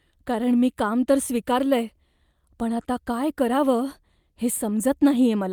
कारण मी काम तर स्वीकारलंय, पण आता काय करावं हे समजत नाहीये मला.